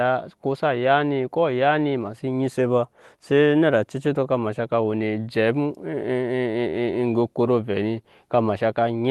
ya ko xsa ya ni ko aya ni ma xse nyi se ba se onet acece ka masha we ne ejɛp eŋge ekoro ovɛ ni eŋge ekoro ovɛ ni ka masha